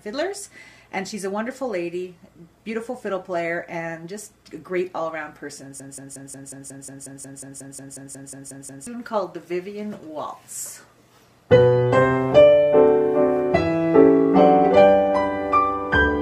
Fiddlers, and she's a wonderful lady, beautiful fiddle player, and just a great all around person. tune called the Vivian Waltz.